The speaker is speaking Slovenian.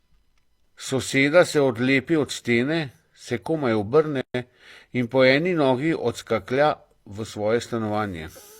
Soseda se odlepi od stene, se komaj obrne in po eni nogi odskaklja v svoje stanovanje.